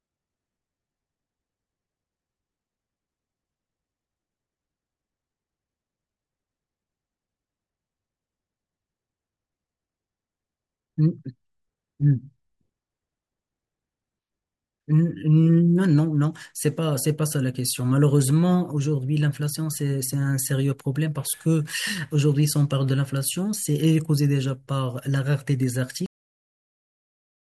Mm. mm. N- Non, non, non, c'est pas, c'est pas ça la question. Malheureusement, aujourd'hui, l'inflation, c'est, c'est un sérieux problème parce que aujourd'hui, si on parle de l'inflation, c'est elle est causée déjà par la rareté des articles.